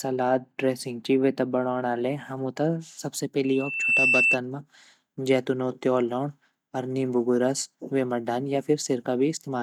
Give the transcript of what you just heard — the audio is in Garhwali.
सलाद ड्रेसिंग ची वे त बणोंणा ले हमू त सबसे पैली योक छोटा बर्तन म ज़ैतूनो त्योल ल्योण और नींबू कु रस वे म ढान या फिर सिरका भी इस्तेमाल